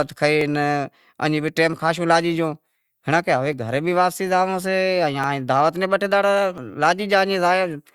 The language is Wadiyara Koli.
کھائی ایم ٹیم خاشو لاگی گیو بھینڑاں ہوے گھرے بھی واپسی زاونڑو سے ایم دعوت میں بہ ٹے دہاڑا لاگی گیا ایم زائے